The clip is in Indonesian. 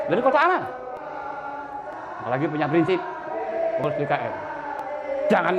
dari kota mana? Apalagi punya prinsip pengurus DKM Jangan